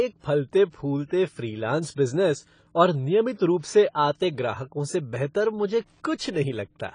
फलते फूलते freelance business और नियमित रूप से आते से ग्राहकों से बेहतर मुझे कुछ नहीं लगता।